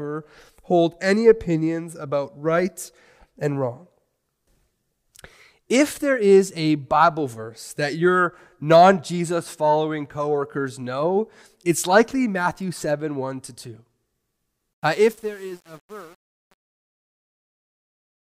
hold any opinions about right and wrong. If there is a Bible verse that your non Jesus following coworkers know, it's likely Matthew 7 1 to 2. Uh, if there is a verse that Christians get thrown at them as